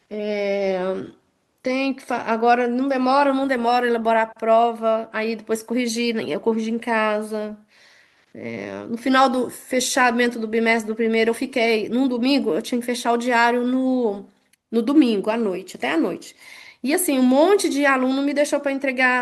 Tenho que fa- agora não demora, não demora elaborar a prova, aí depois corrigir, né? eu corrijo em casa. No final do fechamento do bimestre do primeiro, eu fiquei. Num domingo, eu tinha que fechar o diário no, no domingo, à noite, até à noite. E assim, um monte de aluno me deixou para entregar